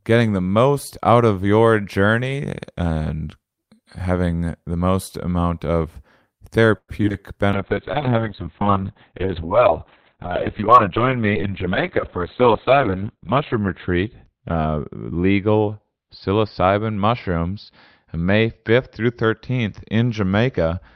getting the most out of your journey and having the most amount of therapeutic benefits and having some fun as well. Uh, if you want to join me in Jamaica for a psilocybin mushroom retreat, uh, legal psilocybin mushrooms, May 5th through 13th in Jamaica.